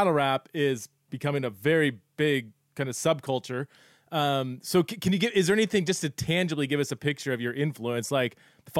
rap is becoming a very big kind of subculture. Um, so c- can you get is there anything just to tangibly give us a picture of your influence, like